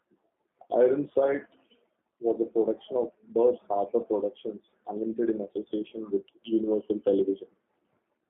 "Ironside" was a production of Burr's Harbour Productions Unlimited in association with Universal Television.